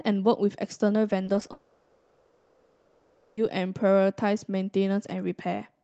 and work with external vendors on and prioritise maintenance and repair